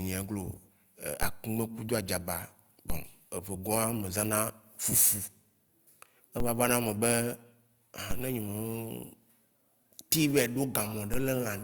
nyea glo akũmɛ kudo adzaba. Bon evegɔ̃a me zãna fufu. Eva vana eme be, ã ne nye me teŋ vayi ɖo gamɔ̃ ɖe le lã